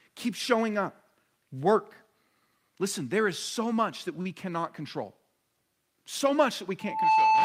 keep showing up, work. Listen, there is so much that we cannot control. So much that we can't control, right?